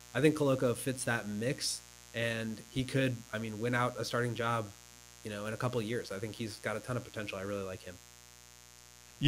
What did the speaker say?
I think Koloko fits that mix, and he could, I mean, win out a starting job, you know, in a couple years. I think he's got a ton of potential. I really like him.